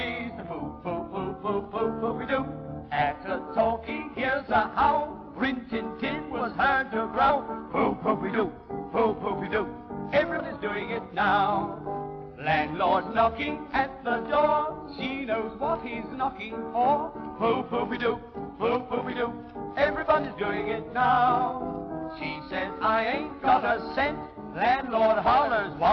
The poo, poo, poo, poo, poo, poo, we do. After talking, here's a how. Rin tin tin was heard to growl. Poo, poo, we do. Poo, poo, we do. Everybody's doing it now. Landlord knocking at the door. She knows what he's knocking for. Pooh, pooh, we do. Whoop, whoopie doo, everybody's doing it now. She says, I ain't got a cent. Landlord hollers,